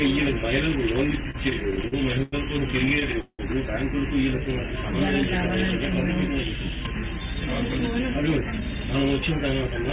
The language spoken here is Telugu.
వీళ్ళకి మహిళలకు లోన్ ఇచ్చేది ఎవరు మహిళలకు తిరిగేది ఎవరు బ్యాంకులకు వీళ్ళకు సమన్వయం అడుగు మనం వచ్చిన తర్వాత